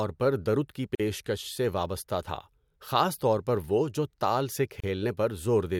پر درُت کی پیشکش سے وابستہ تھا، خاص طور پر وہ جو تال سے کھیلنے پر زور